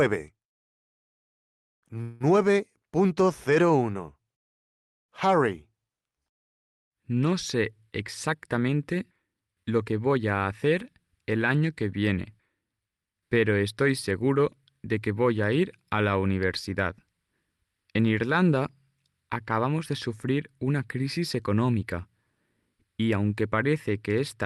9. 9.01. Harry. No sé exactamente lo que voy a hacer el año que viene, pero estoy seguro de que voy a ir a la universidad. En Irlanda acabamos de sufrir una crisis económica y aunque parece que esta